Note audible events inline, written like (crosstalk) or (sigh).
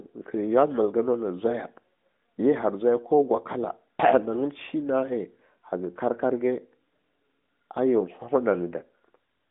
keyal merge wa na zwaya, ye har zwe ko gwaka la (noise) anam shi na en haka korkarge a yeon honalda